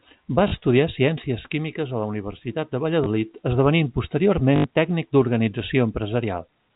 Va estudiar ciències químiques a la Universitat de Valladolid, esdevenint posteriorment tècnic d'organització empresarial.